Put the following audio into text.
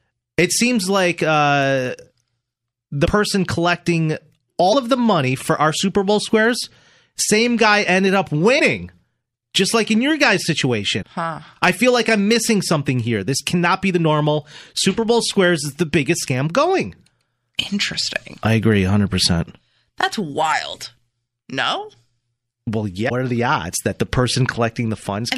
It seems like uh, the person collecting all of the money for our Super Bowl squares, same guy ended up winning. Just like in your guys' situation. Huh. I feel like I'm missing something here. This cannot be the normal. Super Bowl squares is the biggest scam going. Interesting. I agree 100%. That's wild. No? Well, yeah. What are the odds that the person collecting the funds and